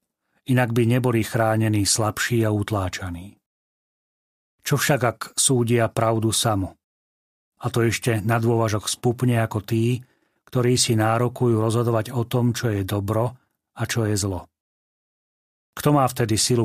Inak by neboli chránení slabší a utláčaní. Čo však, ak súdia pravdu samo? A to ešte na dôvažok spupne ako tí, ktorí si nárokujú rozhodovať o tom, čo je dobro a čo je zlo. Kto má vtedy silu